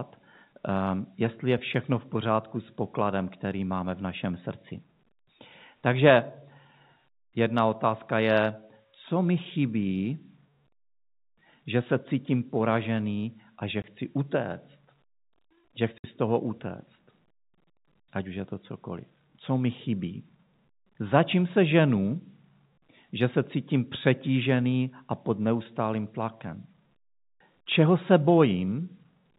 ehm, jestli je všechno v pořádku s pokladem, který máme v našem srdci. Takže jedna otázka je, co mi chybí, že se cítím poražený a že chci utéct, že chci z toho utéct, ať už je to cokoliv. Co mi chybí? Začím se ženu, že se cítím přetížený a pod neustálým tlakem. Čeho se bojím?